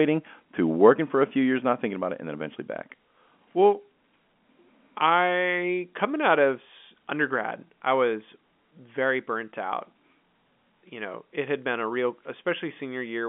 to working for a few years, not thinking about it, and then eventually back. Well, I coming out of undergrad, I was very burnt out. You know, it had been a real, especially senior year